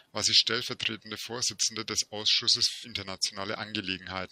war sie Stellvertretende Vorsitzende des Ausschusses internationale Angelegenheiten.